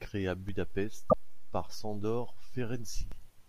créée à Budapest, par Sándor Ferenczi.